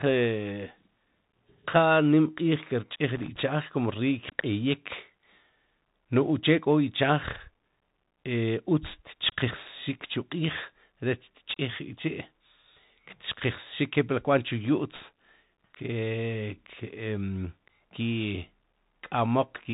e qanim q'iij ki rch'ij ri ichaaj kum rii kq'eyik nu'j uche k'o ichaaj e uzt tchqijsxik chu q'iij rech tch'ij k'chi' kchqijsxik kepli kb'aan chu yu'tz kek em ki'k'amoq k'i